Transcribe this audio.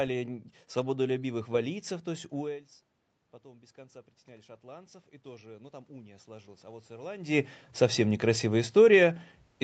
свободолюбивых валийцев, то есть Уэльс, угу потом без конца притесняли шотландцев, и тоже, ну там уния сложилась. А вот с Ирландией совсем некрасивая история. И